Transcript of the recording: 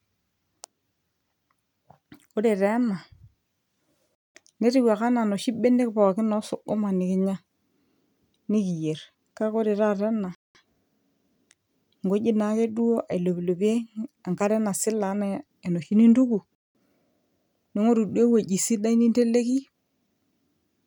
ore taa ena netiu ake enaa noshi benek pookin osukuma nikinya nikiyerr kake ore taata ena nkuji naa ake dduo ailopilopie enkare nasila ana enoshi nintuku ning'oru duo ewueji sidai ninteleki